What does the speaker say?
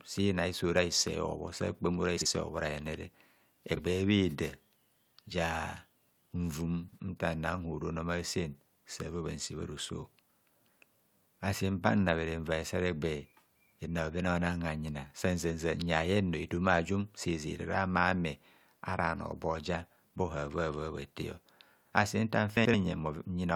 sinai ora hise hobho gwa kpam ora hise obhora yen egba bheda ja nvum ntana nhu runome asen sava bhan se bha roso asi mpa nnabhere nva hesare egba nna bhoven a'ona hanying sanjan yaye nnor etoma ajum se je rara hama me ara bhanor bo ja bho havava bhate asi ntan fene nyina